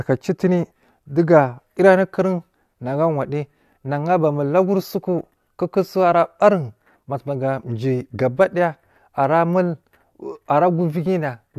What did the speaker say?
batuna citiri duga yiri anu kuriun nagu ciwa diyyi nagun abamul laguri suku nagu a waddiyi kukusu ara barin batumaga jiyyi gabakidaya a ra mul ara gu uiyi guyi nag